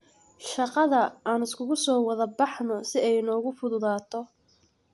Shagadha aan iskukusowadhabaxno si ay nogufudhudhato.